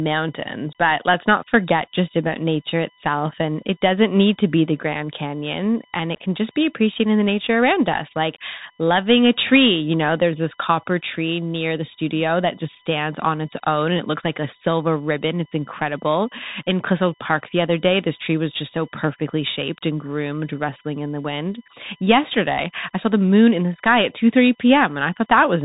mountains, but let's not forget just about nature itself. And it doesn't need to be the Grand Canyon, and it can just be appreciating the nature around us, like loving a tree. You know, there's this copper tree near the studio that just stands on its own and it looks like a silver ribbon. It's incredible. In Clissold Park the other day, this tree was just so perfectly shaped and groomed, rustling in the wind. Yesterday, I saw the moon in the sky at 2 p.m., and I thought that was